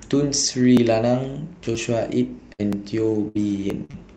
Tun Sri Lanang Joshua Ip and Teo Bee Yen